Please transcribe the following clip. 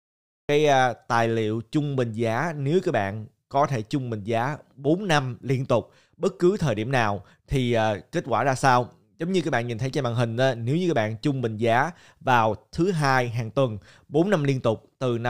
cái tài liệu trung bình giá nếu các bạn có thể chung mệnh giá 4 năm liên tục bất cứ thời điểm nào thì uh, kết quả ra sao giống như các bạn nhìn thấy trên màn hình đó, nếu như các bạn chung bình giá vào thứ hai hàng tuần 4 năm liên tục từ năm